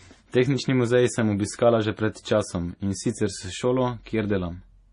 Tehnični muzej sem obiskala že pred časom, in sicer s šolo, kjer delam.